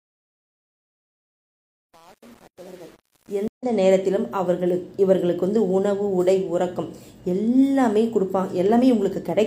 எல்லா உயிர்களிடத்திலும் பாசம் காட்டுவார்கள் எந்த நேரத்திலும் அவர்களுக்கு இவர்களுக்கு வந்து உணவு உடை உறக்கம் எல்லாமே கொடுப்பாங்க எல்லாமே இவங்களுக்கு